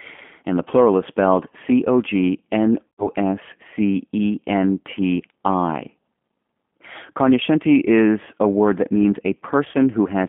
and the plural is spelled C O G N S C E N T I. Cognoscente is a word that means a person who has